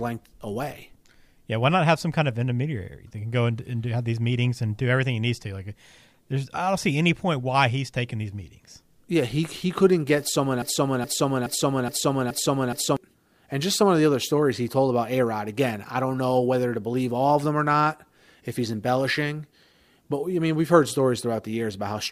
length away? Yeah, why not have some kind of intermediary that can go and, and do, have these meetings and do everything he needs to? Like, there's I don't see any point why he's taking these meetings. Yeah, he he couldn't get someone and just some of the other stories he told about A Rod. Again, I don't know whether to believe all of them or not, if he's embellishing. But I mean, we've heard stories throughout the years about how